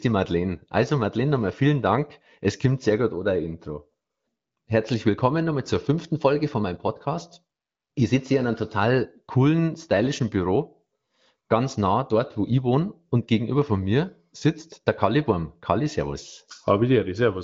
die Madeleine. Also Madeleine, nochmal vielen Dank. Es kommt sehr gut oder Intro. Herzlich willkommen nochmal zur fünften Folge von meinem Podcast. Ich sitze hier in einem total coolen, stylischen Büro ganz nah dort, wo ich wohne und gegenüber von mir sitzt der Kalli Burm. Kalli, servus. Habe ich dir, servus.